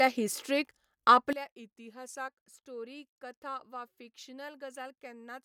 हिस्ट्रीक, आपल्या इतिहासाक स्टोरी कथा वा फिकश्नल गजाल केन्नाच